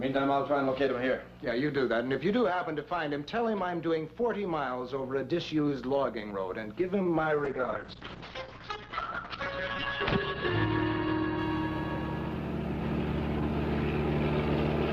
Meantime, I'll try and locate him here. Yeah, you do that. And if you do happen to find him, tell him I'm doing 40 miles over a disused logging road and give him my regards.